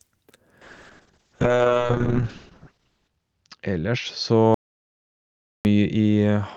Ellers så er mye i